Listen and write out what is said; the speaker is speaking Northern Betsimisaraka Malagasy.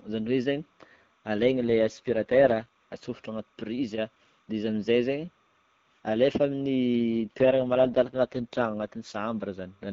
zany hoe zany, alegna le aspirateur atsofotro agnaty prise a, de izy amize zany alefa aminy toerana malaladalaka agnatin'ny tragno agnatin'ny chambre zany zany